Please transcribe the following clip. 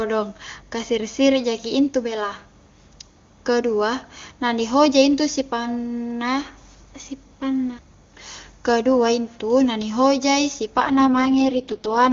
kodong ka siri-siri jaki intu bela kedua na ni hoja intu sipanna kedua intu nani hojai sipa'na mange ri tu toana